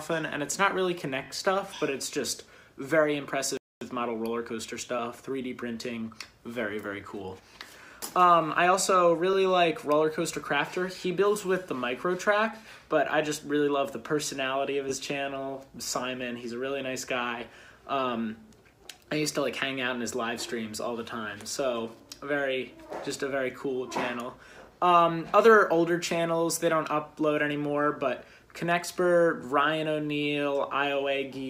often, and it's not really K'nex stuff, but it's just very impressive model roller coaster stuff, 3D printing, very, very cool. Um, I also really like Roller Coaster Crafter. He builds with the micro track, but I just really love the personality of his channel. Simon, he's a really nice guy. Um, I used to like hang out in his live streams all the time. So very, just a very cool channel. Um, other older channels, they don't upload anymore, but Knexpert, Ryan O'Neill, IOA Geek,